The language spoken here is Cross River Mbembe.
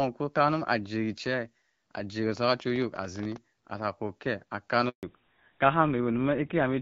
mkponkwu kanem ajehi cheh ajehe etogha cho oyok asine asakwokeh akanoyok kahameh ewuh keh ham mo